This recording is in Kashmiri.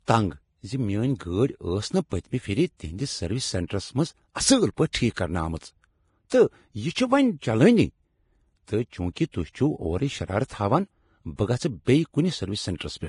تنٛگ زِ میٲنۍ گٲڑۍ ٲس نہٕ پٔتۍمہ پھِر تہنٛدس سروس سینٹرس منٛز اصل پٲٹھۍ ٹھیٖکھ کرنہٕ آمٕژ تہٕ یہ چھ وۄنۍ چلانٕے تہٕ چونٛکہ تہۍ چھو اورے شرارتھ ہاوان، بہٕ گژھٕ بیٚیہ کنہ سروس سینٹرس پیٚٹھ۔